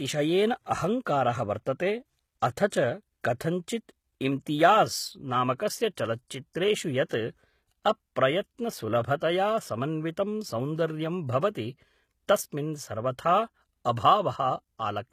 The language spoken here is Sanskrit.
अतिशयेन अहङ्कारः वर्तते अथ च कथञ्चित् इम्तियाज़् नामकस्य चलच्चित्रेषु यत् अप्रयत्नसुलभतया समन्वितं सौन्दर्यं भवति तस्मिन् सर्वथा अभावः